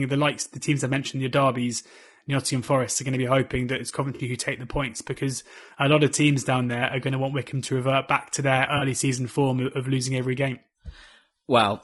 at the likes, the teams I mentioned, your derbies, Nottingham Forest are going to be hoping that it's Coventry who take the points because a lot of teams down there are going to want Wycombe to revert back to their early season form of losing every game. Well,